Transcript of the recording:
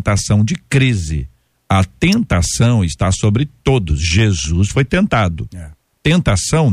tentação de crise. A tentação está sobre todos. Jesus foi tentado. É. Tentação